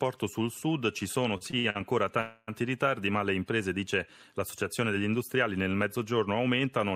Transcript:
rapporto sul Sud, ci sono sì ancora tanti ritardi, ma le imprese, dice l'Associazione degli Industriali, nel Mezzogiorno aumentano,